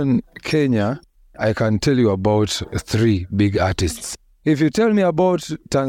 Kenya, I can tell you about three big artists. If you tell me about